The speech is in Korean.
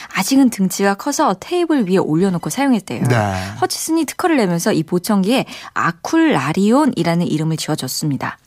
아직은 등치가 커서 테이블 위에 올려놓고 사용했대요. 네. 허치슨이 특허를 내면서 이 보청기에 아쿨라리온이라는 이름을 지어줬습니다.